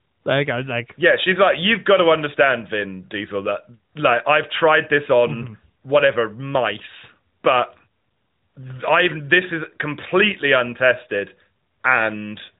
Like I like yeah, she's like you've got to understand, Vin Diesel, that like I've tried this on mm. whatever mice, but I've this is completely untested, and